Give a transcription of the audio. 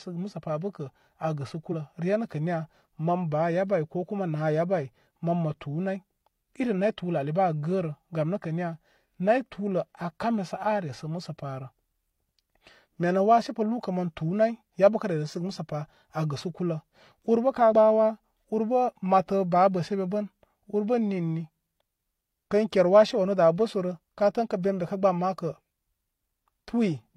resəgə musa pa bə kə' aa gɨsə kulə. Ryə nə kə niya? Man baa yabə ai ko kuma naa yabə ai man mə tuu nay. irim nay tuulə ali bə aa gəərə gam nə kə niya? Nay tullə aa kame sə aa ryə sə mu sə pa rə. me ne waashe pə luukə mən tuu nay, yabə kə ryə resəgə musə pa aa gɨsə kulə ur bə. Baa bəsə be bə ur bə